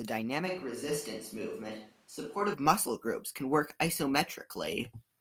a dynamic resistance movement, supportive muscle groups can work isometrically.